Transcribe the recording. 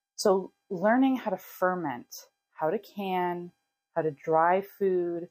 So, learning how to ferment, how to can, how to dry food